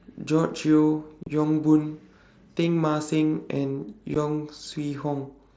George Yeo Yong Boon Teng Mah Seng and Yong Shu Hoong